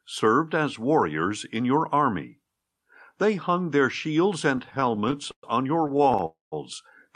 served as warriors in your army. They hung their shields and helmets on your walls.